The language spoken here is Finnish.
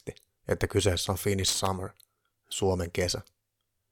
että kyseessä on Finnish Summer, Suomen kesä.